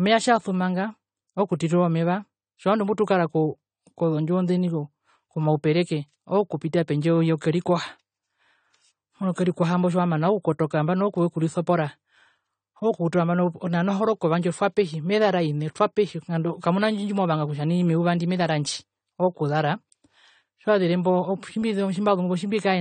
Omeva tjiyasuma nga ookutirira omeva, otjovandu mbutukara mozondjiwo ndena komaupereke ookupita pendje oi okerikoha. Tjiwekerikoha mbo tjiwamana ookukotoka nambano ookurisopora ooku uta nambano onana ohorokova ndji otwa pehi, mezara ine, otwapehi, mezara ine, otwapehi nganda okamuna indji ndjimovanga kutja nai meyuva ndi mezara ndji. ookuzara, tjiwazirembo tjimbazumbo otjimbikaenda